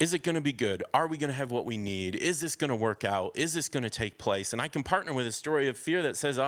is it going to be good? Are we going to have what we need? Is this going to work out? Is this going to take place? And I can partner with a story of fear that says, oh,